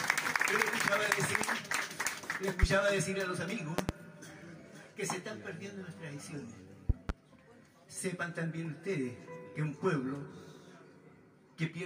yo escuchaba decir, escuchaba decir a los amigos que se están perdiendo las tradiciones. Sepan también ustedes que un pueblo que pierde